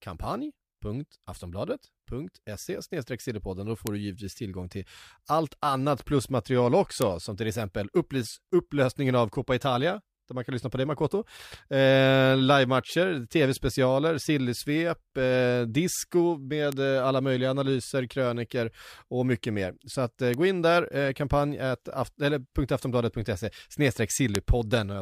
kampanj.aftonbladet.se sillypodden. Då får du givetvis tillgång till allt annat plusmaterial också, som till exempel upplösningen av Coppa Italia, där man kan lyssna på dig Makoto. Eh, Live-matcher, tv-specialer, sillysvep, eh, disco med eh, alla möjliga analyser, kröniker och mycket mer. Så att eh, gå in där, eh, kampanj at, aft, eller, .aftonbladet.se snedstreck sillypodden har jag